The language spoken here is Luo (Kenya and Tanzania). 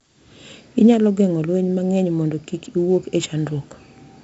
Onyalo geng’o lwenje mang’eny mondo kik owuok e chakruok.